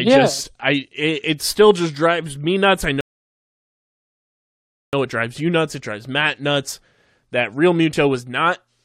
yeah. just I it, it, still just drives me nuts. I know it drives you nuts. It drives Matt nuts. That Realmuto was not